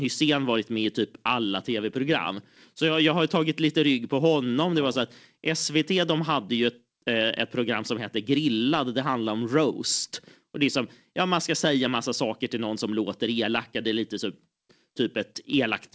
Hussein varit med i typ alla tv-program. Så jag, jag har tagit lite rygg på honom. Det var så att SVT, de hade ju ett, eh, ett program som hette Grillad. Det handlar om roast. Och det är som, ja, man ska säga massa saker till någon som låter elaka. Det är lite så, typ ett elakt